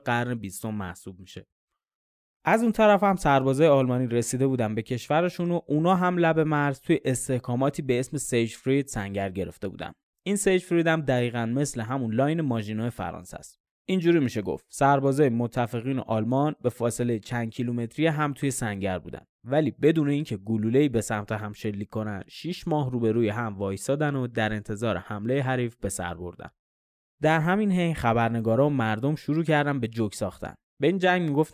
قرن بیستم محسوب میشه از اون طرف هم سربازای آلمانی رسیده بودن به کشورشون و اونا هم لب مرز توی استحکاماتی به اسم سیجفرید سنگر گرفته بودن این سیجفرید هم دقیقا مثل همون لاین ماژینو فرانسه است اینجوری میشه گفت سربازای متفقین آلمان به فاصله چند کیلومتری هم توی سنگر بودن ولی بدون اینکه گلوله‌ای به سمت هم شلیک کنن 6 ماه روبروی هم وایسادن و در انتظار حمله حریف به سر بردن در همین حین خبرنگارا و مردم شروع کردن به جوک ساختن به این جنگ میگفتن